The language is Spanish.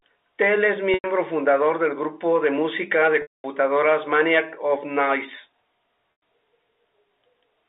Tel es miembro fundador del grupo de música de computadora Maniacs of Noise.